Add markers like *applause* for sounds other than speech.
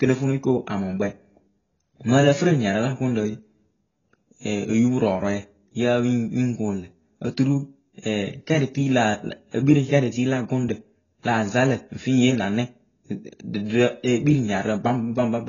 nɨ co amʊŋkpɛ mɨŋ ǝ lǝ fɨ rɨ niarǝ la gʊŋrǝ we *hesitation* oyupurɔɔrɔɛ yǝ pɨ yɨŋ koonu lǝ oturu *hesitation* kɛrɩti la la e kpii rɨ kɛrɩti la gʊŋrǝ lah za lǝ̈ ŋ fɨ ŋ yee na nɛŋ *hesitation* e kpii rɨ niarǝ baŋba baŋba